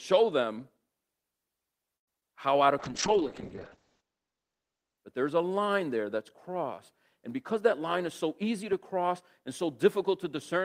show them how out of control it can get. But there's a line there that's crossed. And because that line is so easy to cross and so difficult to discern